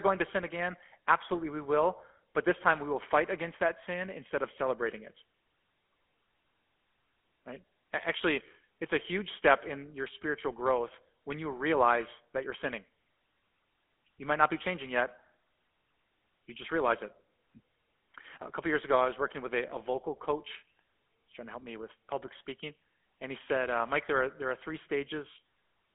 going to sin again. Absolutely, we will. But this time we will fight against that sin instead of celebrating it. Right? Actually, it's a huge step in your spiritual growth when you realize that you're sinning. You might not be changing yet, you just realize it. Hmm. A couple years ago, I was working with a, a vocal coach. He's trying to help me with public speaking. And he said, uh, Mike, there are, there are three stages